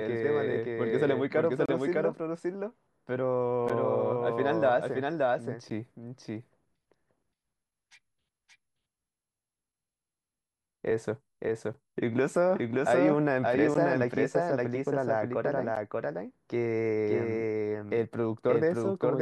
el tema de que, porque sale muy caro producirlo, pero al final lo hacen. Mm, Sí, eso. Incluso hay una empresa, la que hizo esa película, la Coraline. que mm, el productor de eso como